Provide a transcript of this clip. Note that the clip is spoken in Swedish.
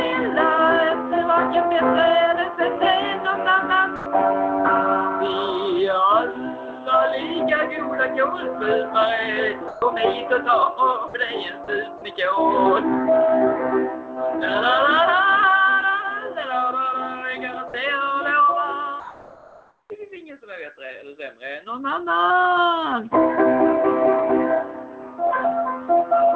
Vi är alla lika goda kålsupare. Kom hit och ta av dig en stup med kål. ingen som är bättre eller sämre än någon annan!